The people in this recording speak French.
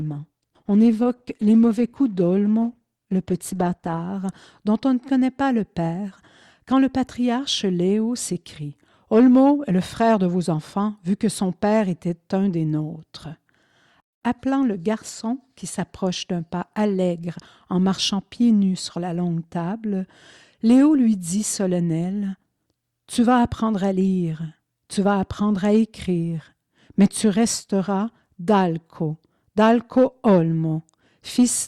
On évoque les mauvais coups d'Olmo, le petit bâtard, dont on ne connaît pas le père, quand le patriarche Léo s'écrie Olmo est le frère de vos enfants, vu que son père était un des nôtres. Appelant le garçon qui s'approche d'un pas allègre en marchant pieds nus sur la longue table, Léo lui dit solennel Tu vas apprendre à lire, tu vas apprendre à écrire, mais tu resteras Dalco, Dalco Olmo, fils